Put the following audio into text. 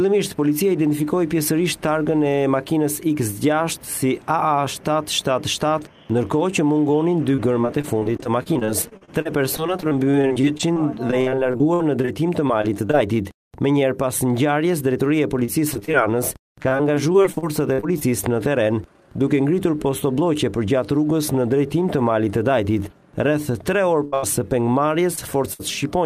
Filëmisht, policia identifikoj pjesërisht targën e makines X6 si AA777 nërko që mungonin dy gërmat e fundit të makines. Tre personat rëmbyën gjeqin dhe janë larguar në drejtim të malit të dajtit. Me njerë pas në gjarjes, drejtëri e policisë të tiranës ka angazhuar forësat e policisë në teren, duke ngritur posto bloqe për gjatë rrugës në drejtim të malit të dajtit rreth 3 orë pas së pengmarjes, forcat Shqiponia